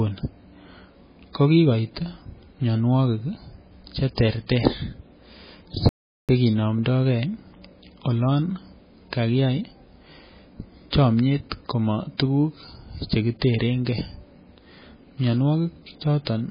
nguni ko kikoit mionwokik che ter ter chekinomdokei olon kakiyai chomiet komak tukuk chekiterenkei mionwokik choton